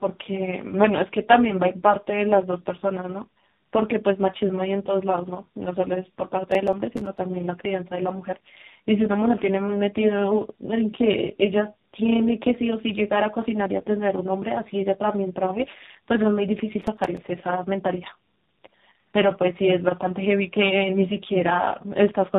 porque, bueno, es que también va en parte de las dos personas, ¿no? Porque pues machismo hay en todos lados, ¿no? No solo es por parte del hombre, sino también la crianza de la mujer. Y si una mujer tiene muy metido en que ella tiene que sí o sí llegar a cocinar y atender a un hombre, así ella también trabaje, pues es muy difícil sacarles esa mentalidad. Pero pues sí es bastante heavy que ni siquiera estás con